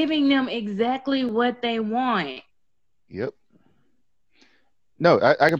giving them exactly what they want. Yep. No, I, I